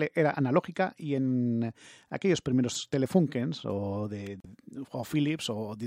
tele era analógica y en aquellos primeros Telefunkens o, de, Philips o de,